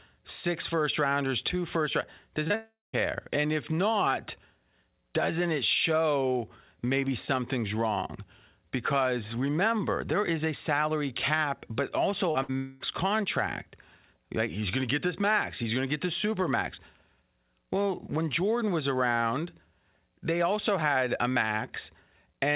six first rounders, two first rounders, Does care? And if not, doesn't it show maybe something's wrong? Because remember, there is a salary cap, but also a max contract. Like he's going to get this max, he's going to get this super max. Well, when Jordan was around, they also had a max.